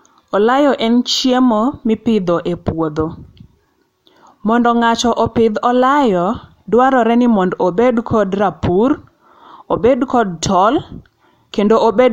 olayo en chiemo mipidho e puodho . Mondo ng'ato opidh olayo, dwarore ni mondo obed kod rapur, obed kod tol, kendo obed